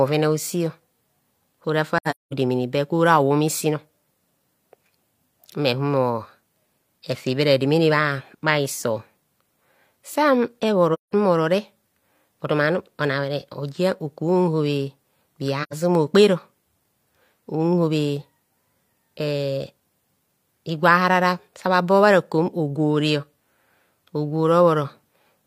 bhoven a'osi ora fahara bhodemene be gwora ohum isin mme humo efi be rademene bha bha hiso sa me eboro mmorore otumanum onabhere ojia oko un hobhe bhihazum okpero nbobhe em higwa a'harara sa bhabo bha rakor ogwore ogwore obhoro